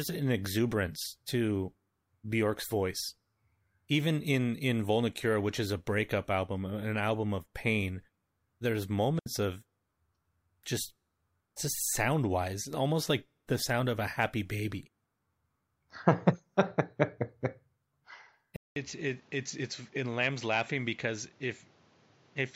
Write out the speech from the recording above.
an exuberance to Bjork's voice. Even in in Vulnicura, which is a breakup album, an album of pain, there's moments of just just sound wise, almost like the sound of a happy baby. and it's it, it's it's in Lam's laughing because if if